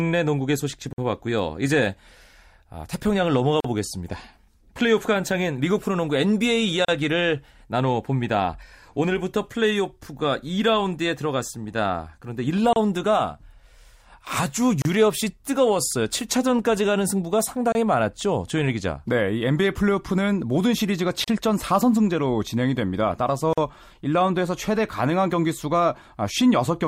국내 농구계 소식 짚어봤고요. 이제 아, 태평양을 넘어가 보겠습니다. 플레이오프가 한창인 미국 프로농구 NBA 이야기를 나눠봅니다. 오늘부터 플레이오프가 2라운드에 들어갔습니다. 그런데 1라운드가 아주 유례없이 뜨거웠어요. 7차전까지 가는 승부가 상당히 많았죠. 조현일 기자. 네, 이 NBA 플레이오프는 모든 시리즈가 7전 4선승제로 진행이 됩니다. 따라서 1라운드에서 최대 가능한 경기 수가 56경기인데요.